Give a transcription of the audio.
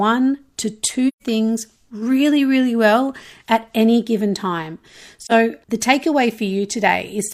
one to two things really, really well at any given time. So, the takeaway for you today is to